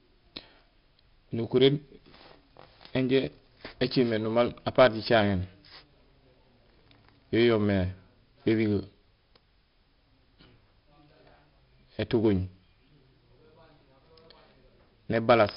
Ēnukuréén yanja écéén mé numaal apaar jicaŋéén yo yoomé ériige, étuguuñ, nébalaas,